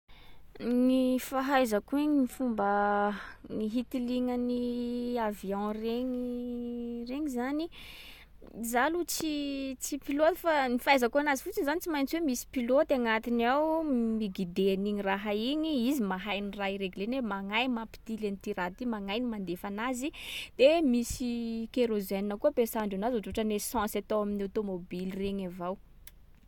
Gny fahaizako hoe gny fomba ny hitilignan’ny avion regny; regny zany, za aloha tsy tsy pilote fa ny fahaizako anazy fotsiny zany tsy maintsy hoe misy pilote agnatiny ao, miguider an’igny raha igny. Izy mahay ny raha iregleny hoe magnaia mampitily an’ty raha ty, magnaia ny mandefa anazy. De misy kérozène koa ampesandreo nazy, ohatraohatran’ny essence atao amin’ny automobile regny avao.